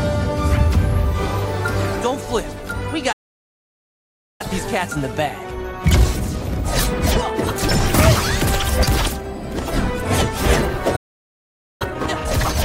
Don't flip. We got these cats in the bag.